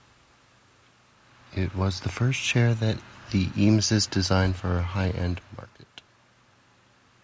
It was the first chair that the Eameses designed for a high-end market.